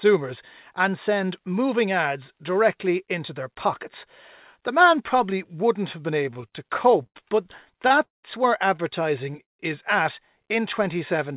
consumers and send moving ads directly into their pockets. The man probably wouldn't have been able to cope, but that's where advertising is at in 2017.